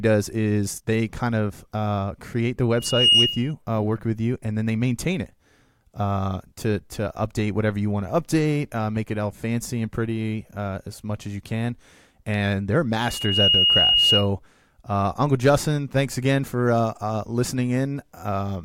does is they kind of uh, create the website with you, uh, work with you, and then they maintain it uh, to to update whatever you want to update, uh, make it all fancy and pretty as much as you can. And they're masters at their craft. So, Uncle Justin, thanks again for listening in. Um,